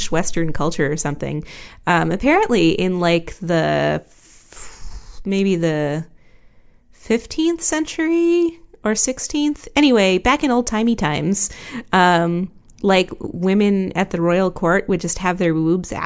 western culture or something um apparently in like the maybe the 15th century or 16th. Anyway, back in old timey times, um, like women at the royal court would just have their boobs